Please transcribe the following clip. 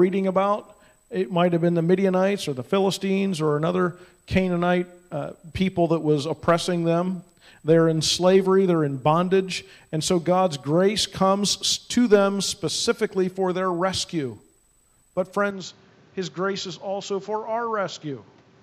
reading about, it might have been the Midianites or the Philistines or another Canaanite uh, people that was oppressing them. They're in slavery, they're in bondage, and so God's grace comes to them specifically for their rescue. But, friends, His grace is also for our rescue.